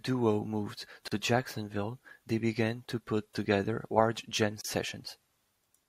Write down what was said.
duo moved to Jacksonville, they began to put together large jam sessions.